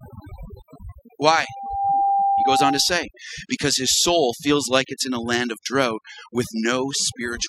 Why? He goes on to say, because his soul feels like it's in a land of drought with no spiritual